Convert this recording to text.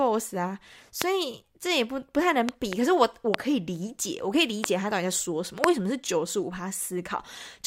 boss 啊，所以。这也不不太能比，可是我我可以理解，我可以理解他到底在说什么。为什么是九十五趴思考？就